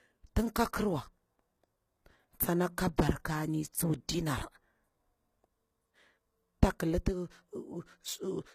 tin ka kirwa, tsana ka barkani tsuwa dinar tak liti sakir